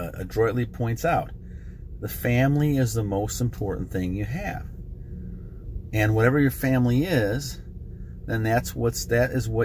adroitly points out, the family is the most important thing you have. And whatever your family is, then that's what's that is what